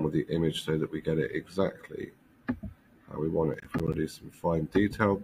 with the image so that we get it exactly how we want it. If we want to do some fine detail